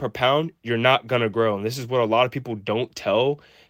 per pound, you're not going to grow. And this is what a lot of people don't tell